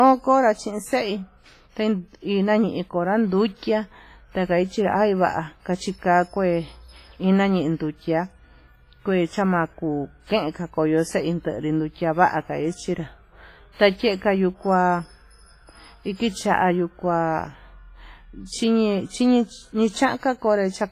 konra xhin xeí ten inras konra nduchiá tandia chivai va'a chikakue inya iin nduchiá, kue chamaku kuen kayuyo xein inchanri nduchavaka iin xhinrá takeka yuu kuá ikiyayu kuá, chin chinichika konre